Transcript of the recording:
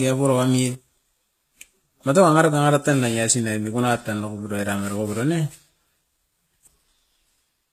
aboro amit. Matau a ngarat, a ngarat tan ais indai mikun arait tan nokukuroi eram orobiroi ne,